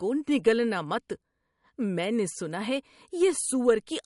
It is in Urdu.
کو نگلنا مت۔ میں نے سنا ہے یہ سور کی